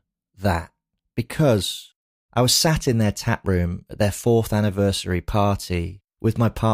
that because I was sat in their tap room at their fourth anniversary party with my partner